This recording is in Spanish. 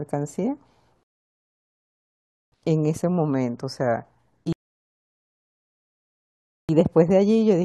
mercancía en ese momento, o sea, y después de allí yo